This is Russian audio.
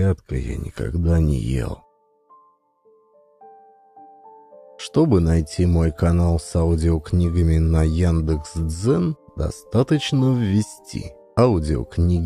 я никогда не ел. Чтобы найти мой канал с аудиокнигами на Яндекс.Дзен, достаточно ввести аудиокниги.